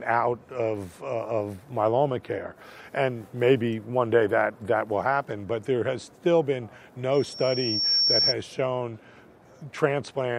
out of, uh, of myeloma care. And maybe one day that, that will happen, but there has still been no study that has shown transplant